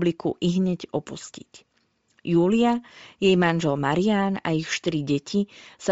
republiku ihneď opustiť. Julia, jej manžel Marian a ich štyri deti sa